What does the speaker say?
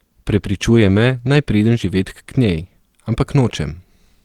Prepričuje me, naj pridem živet k njej, ampak nočem.